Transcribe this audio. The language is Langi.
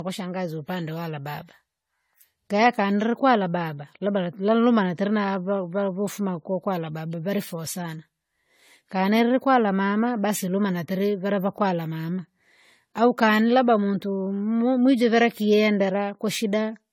kwa shangazi upande wala baba, kera kandri kwala baba labda lat- lalumana tiri vao- valovofuma koo kwala baba vafoa sana. Kane lili kwala mama basi luma na tiri vala va kwala mama, au kane labda muntu mu- mwijuvile kiyendera kwashida,